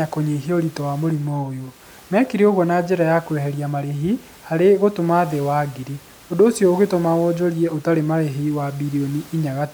kũnyihia ũritũi wa mũrimũ ũyũ. Mekire ũguo na njĩra ya kweheria marĩhi harĩ gũtũma thĩ wa ngiri. ũndũ ũcio ũgĩtũma wonjoria ũtarĩ marĩhi wa birioni inya